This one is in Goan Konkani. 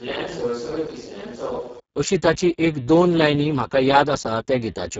फाटल्यान सळसळ तिसऱ्यांचो अशी ताची एक दोन लायनी म्हाका याद आसा त्या गिताच्यो.